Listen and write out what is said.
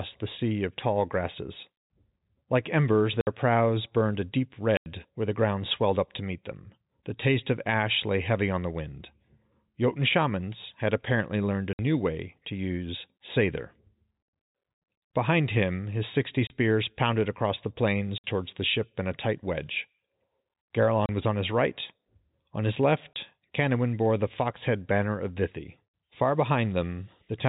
the sea of tall grasses. Like embers, their prows burned a deep red where the ground swelled up to meet them. The taste of ash lay heavy on the wind. Jotunn shamans had apparently learned a new way to use seidr. Behind him, his sixty spears pounded across the plains towards the ship in a tight wedge. Garalon was on his right. On his left, Canowin bore the foxhead banner of Vithi. Far behind them, the